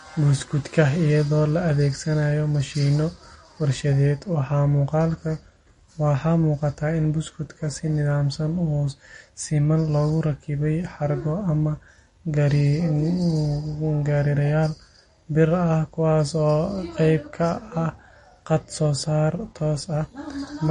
buskudka iyadoo la adeegsanayo mashiinno warshadeed. Waxaa muuqata in buskudka si nidaamsan oo siman loogu rakibay xargo ama gariirayaal bir ah kuwaas oo qayb ka ah khad-soo-saar toos ah.